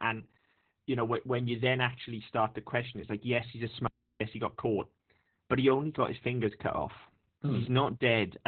And you know when you then actually start to question, it's like yes, he's a smuggler. Yes, he got caught, but he only got his fingers cut off. Hmm. He's not dead.